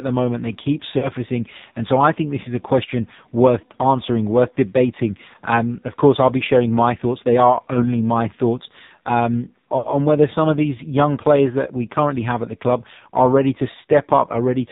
the moment. They keep surfacing. And so I think this is a question worth answering, worth debating. Um, of course, I'll be sharing my thoughts. They are only my thoughts. Um, on whether some of these young players that we currently have at the club are ready to step up, are ready to